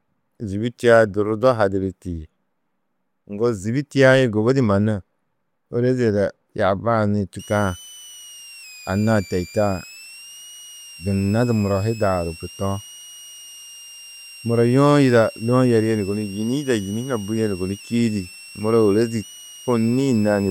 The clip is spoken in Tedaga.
zîbi tiya durrudo hadirî tîyi, ŋgo zîbi tiyaĩ gubudi mannu, ôroze ada yaaba-ã nû čîkã anna-ã teitã gunna du muro hi daaru bôtu-ã, Muro yuũ yida yuũ yarîe ni gunú, yîni yida yîni hunã burîe ni gunú, čîidi muro ôrozi kînniĩ nani